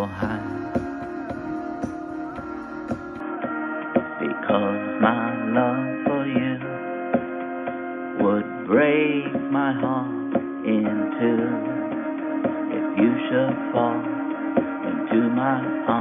hide. Because my love for you would break my heart in two if you should fall into my